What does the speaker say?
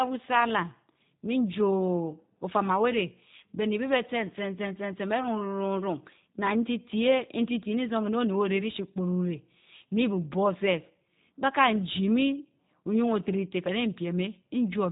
hausa land mi jo ofoma weh reh, behnii beý neh tsen tsen tsen tsen tsen beh ruun ruun ruun run. naa ntiitii- eh, nti tii neh nson, noh oni weh oreh rishii kpumah reh, nibuborsef, beh kan jii mii oyun weh otirite tehneh mii piem yeh. min jo